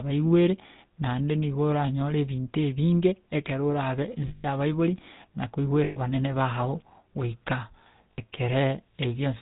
orabaigwere, naende nigo oranyore ebinto ebinge, ekere orabe nse ya abaibori, na koigwera abanene bago goika ekeree, ebi bionsi